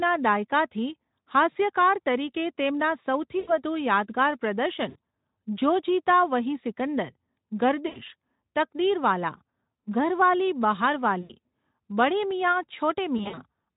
દાયકાથી હાસ્યકાર તરીકે તેમના સૌથી વધુ યાદગાર પ્રદર્શન જો જીતા વહી સિકંદર, ગર્દિશ, તકદીરવાલા, ઘરવાલી બહાર વાલી, બડે મિયાં છોટે મિયાં